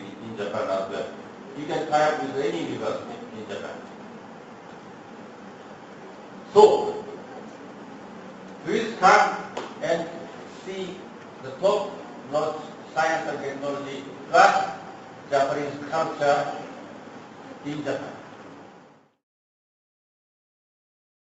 in Japan as well. You can tie up with any university in Japan. So, please come and see the top-notch science and technology plus Japanese culture in Japan. You are always welcome. Thank